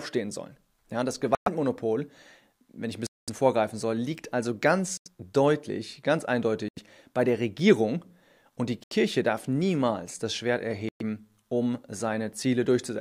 aufstehen sollen. Ja, das Gewaltmonopol, wenn ich ein bisschen vorgreifen soll, liegt also ganz deutlich, ganz eindeutig bei der Regierung und die Kirche darf niemals das Schwert erheben um seine Ziele durchzusetzen.